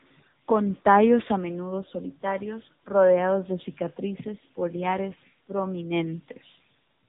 Con tallos a menudo solitarios, rodeados de cicatrices foliares prominentes.